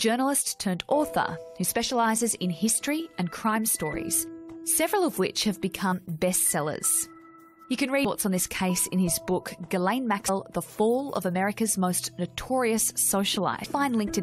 journalist turned author who specialises in history and crime stories, several of which have become bestsellers. You can read thoughts on this case in his book, Ghislaine Maxwell The Fall of America's Most Notorious Socialite, find linked in